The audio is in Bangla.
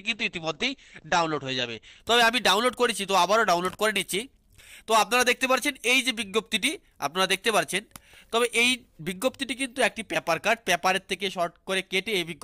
কিন্তু ইতিমধ্যেই ডাউনলোড হয়ে যাবে তবে আমি ডাউনলোড করেছি তো আবারও ডাউনলোড করে নিচ্ছি তো আপনারা দেখতে পাচ্ছেন এই যে বিজ্ঞপ্তিটি আপনারা দেখতে পাচ্ছেন তবে এই বিজ্ঞপ্তিটি কিন্তু একটি পেপার কার্ড পেপারের থেকে শর্ট করে কেটে এই